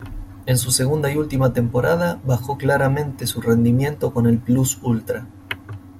En su segunda y última temporada bajó claramente su rendimiento con el Plus Ultra.